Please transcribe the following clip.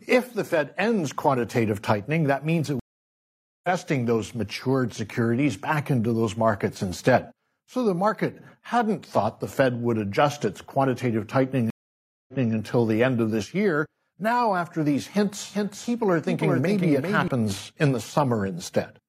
If the Fed ends quantitative tightening, that means it reinvesting those matured securities back into those markets instead. So the market hadn't thought the Fed would adjust its quantitative tightening until the end of this year. Now, after these hints, people are thinking maybe it happens in the summer instead.